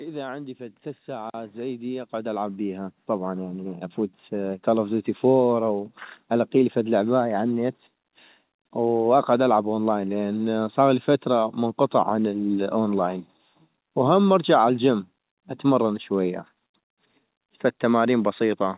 اذا عندي فد ثث ساعات زيدي اقعد ألعب بيها - طبعاً يعني افوت كال اوف دوتي فور، أو القيلي فد لعباي عالنت واقعد ألعب أونلاين - لان صاغلي فترة منقطع عن الاونلاين - وهم ارجع عالجم ، اتمرن شوية فد تمارين بسيطة